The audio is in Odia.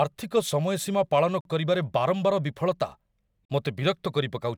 ଆର୍ଥିକ ସମୟସୀମା ପାଳନ କରିବାରେ ବାରମ୍ବାର ବିଫଳତା ମୋତେ ବିରକ୍ତ କରିପକାଉଛି।